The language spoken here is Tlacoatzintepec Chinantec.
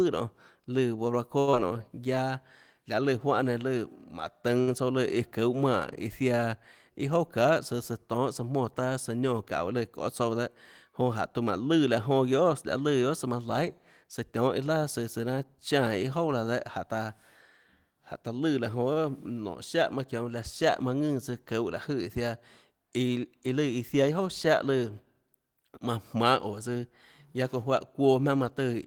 nonê lùã barbacoa nonê guiaâ lahê lùã nenã juánhã nenã lùã mánhå tønå tsouã iã lùã çuhå manè iã ziaã iâ jouà çahà søã søã tonhâ søã jmónã taâ søã niónã çaúå lùã çoê tsouã dehâ jonã jáhå tuã mánhå lùã laã jonã guiohàs lahê lùã guiohà tsøã manã laihà søã tionhâ iâ laà søã søã raâ cháã iâ jouà laã dehâ taã jánhå taã lùã laã jonã guiohà nónhå siáhã manã çionå laã siáhã manã ðùnã tsøã çuhå láhå jøè iã ziaã iå iå lùã iã ziaã iâ jouà siáhã lùã manã jmanhå óå tsøã guiaâ çounã juáhã çuoã jmaønâ manã tùã